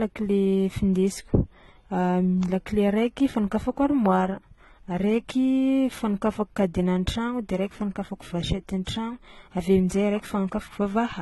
lakile findesiko: ny lakile araiky fanokafako armoara, araiky fanokafako cadenan-tragno de raiky fanokafako vachetten-tragno avy eo amin-jay araiky fanokafako vavahady.